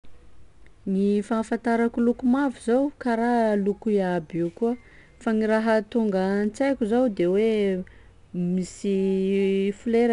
Ny fahafantarako loko mavo zao karaha loko iaby io koa fa gny raha tonga an-tsaiko zao de hoe misy folera